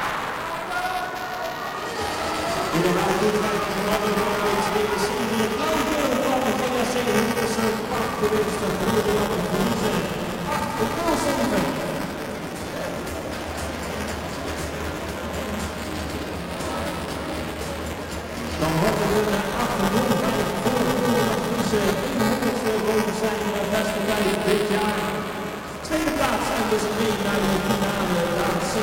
Nu normaal goed weg die mannen van de tweede serie. Het elke van de GAC Hilversum pakt de winst. Florian Vriezen 8-0-7. Dan wordt het een 8-0-5 voor Florian Vriezen. In de boven zijn eh, beste tijd dit jaar. Tweede plaats en dus mee naar die finale Daan